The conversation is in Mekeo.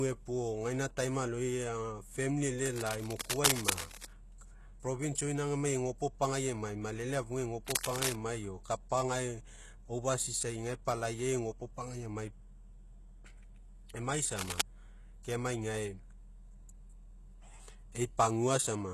puo gaina aloiai aga elelai, mokuai ma, ioina ma egapopagai emai, malele afugai egopopagai emai o kapa gai gae palaiai egopopagai emai, emai sama kemai gae, ei pagua sama